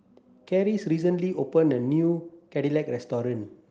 Clarice recently opened a new Chigenabe restaurant